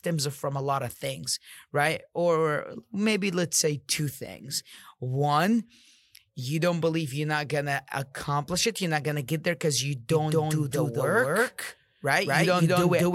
stems from a lot of things, right? Or maybe let's say two things. One, you don't believe you're not gonna accomplish it, you're not gonna get there because you don't do the work, right? You don't do it